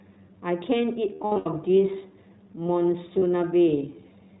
I can't eat all of this Monsunabe